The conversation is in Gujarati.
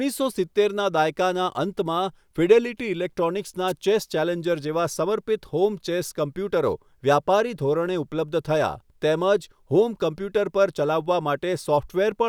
ઓગણીસો સિત્તેરના દાયકાના અંતમાં, ફિડેલિટી ઈલેક્ટ્રોનિક્સના ચેસ ચેલેન્જર જેવા સમર્પિત હોમ ચેસ કોમ્પ્યુટરો વ્યાપારી ધોરણે ઉપલબ્ધ થયા, તેમજ હોમ કોમ્પ્યુટર પર ચલાવવા માટે સોફ્ટવેર